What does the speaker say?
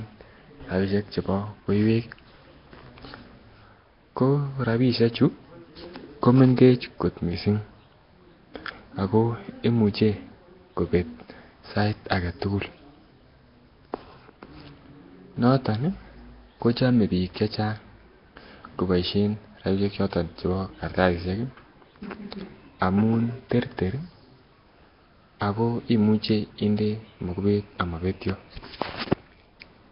rapisiek chebo koiwek ko rapisiek chu komengech kot missing ako imuche kobek sait aketugul noton ih kochome biik chechang koboisien rapisiek choton chebo kartasisiek ih amun terter ih ako imuche inde mokubet amobetyo